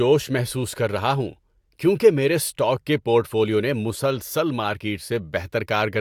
محسوس کر رہا ہوں کیونکہ میرے اسٹاک کے پورٹ فولیو نے مسلسل مارکیٹ سے بہتر کارکردگی